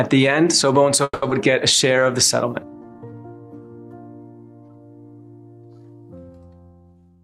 at the end, Sobo and Sobo would get a share of the settlement.